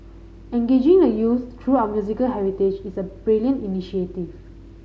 engaging the youth through our musical heritage is a brilliant initiative